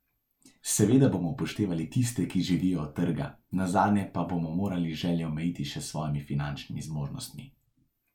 Seveda bomo upoštevali tiste, ki živijo od trga, nazadnje pa bomo morali želje omejiti še s svojimi finančnimi zmožnostmi.